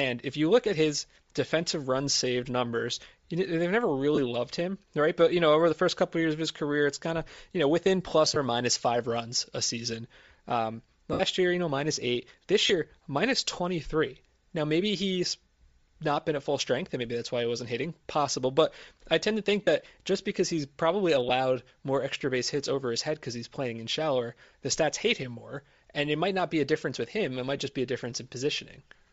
And if you look at his defensive run saved numbers, they've never really loved him, right? But you know, over the first couple of years of his career, it's kind of you know within plus or minus five runs a season. Um, last year, you know, minus eight. This year, minus twenty three. Now maybe he's not been at full strength, and maybe that's why he wasn't hitting. Possible, but I tend to think that just because he's probably allowed more extra base hits over his head because he's playing in shallower, the stats hate him more, and it might not be a difference with him. It might just be a difference in positioning